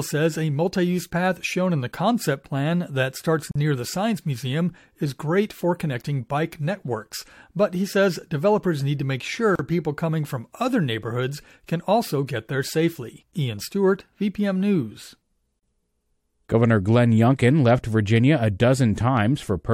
says a multi use path shown in the concept plan that starts near the Science Museum is great for connecting bike networks. But he says developers need to make sure people coming from other other neighborhoods can also get there safely. Ian Stewart, VPM News. Governor Glenn Youngkin left Virginia a dozen times for